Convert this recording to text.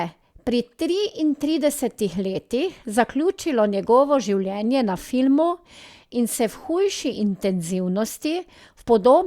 pri triintridesetih letih zaključilo njegovo življenje na filmu in se v hujši intenzivnosti, v podobnih